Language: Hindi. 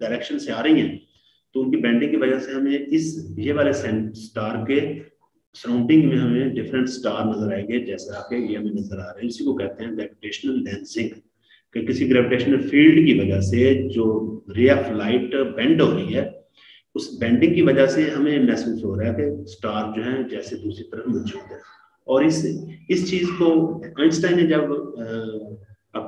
डायरेक्शन से आ रही है तो उनकी बेंडिंग की वजह से हमें इस ये वाले स्टार के सराउंडिंग में हमें डिफरेंट स्टार नजर आएंगे जैसे आपके एरिया में नजर आ रहे हैं इसी को कहते हैं ग्रेविटेशनल लेंसिंग कि किसी ग्रेविटेशनल फील्ड की वजह से जो रे ऑफ लाइट बेंड हो रही है उस बेंडिंग की वजह से हमें महसूस हो रहा है कि स्टार जो है जैसे दूसरी तरफ मौजूद है और इस इस चीज को आइंस्टाइन ने जब